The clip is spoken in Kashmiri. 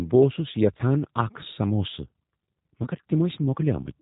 ابوسس یژھان اکھ سموسہٕ مگر تم ٲسۍ مۄکلیمٕتۍ۔